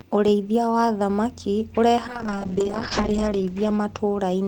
ũrĩithia wa thamaki ũrehaga mbia harĩ arĩithia matũrainĩ.